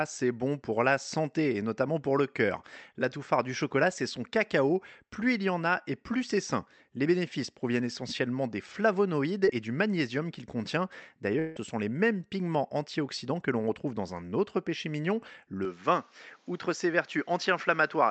c'est bon pour la santé et notamment pour le cœur. La touffarde du chocolat, c'est son cacao. Plus il y en a et plus c'est sain. Les bénéfices proviennent essentiellement des flavonoïdes et du magnésium qu'il contient. D'ailleurs, ce sont les mêmes pigments antioxydants que l'on retrouve dans un autre péché mignon, le vin. Outre ses vertus anti-inflammatoires et ses